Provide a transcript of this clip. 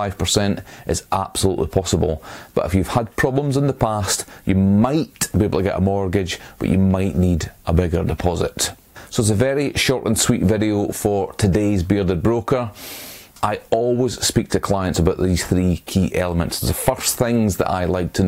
5% is absolutely possible. But if you've had problems in the past, you might be able to get a mortgage, but you might need a bigger deposit. So it's a very short and sweet video for today's Bearded Broker. I always speak to clients about these three key elements. The first things that I like to